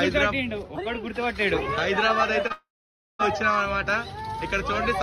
హైదరాబాద్ హైదరాబాద్ అయితే వచ్చినాం అనమాట ఇక్కడ చూడండి